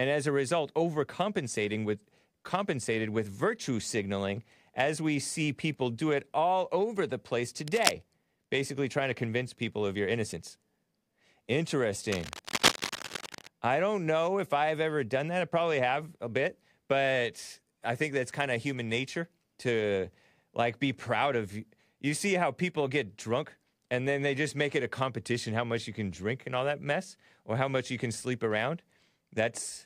and as a result, overcompensating with compensated with virtue signaling as we see people do it all over the place today, basically trying to convince people of your innocence. Interesting. I don't know if I've ever done that. I probably have a bit, but I think that's kind of human nature to like be proud of. You see how people get drunk and then they just make it a competition how much you can drink and all that mess or how much you can sleep around. That's